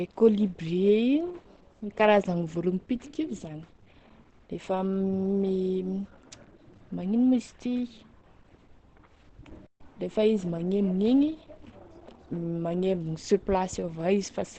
E kolibria io karazane vorogny pitiky io zany, lefa mi- magnino moa izy ty, lefa izy magnembogny igny, magnembogny sur place eo avao izy fa sy